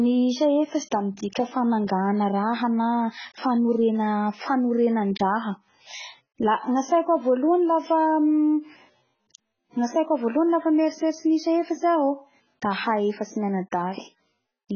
Ny isa efatsy da midika ho fanangana raha na fanorena fanorena ndraha la gnatsaiko ao voalohany lafa mieritseritsy ny isa efatsy iaho o da ahay efatsy mianadahy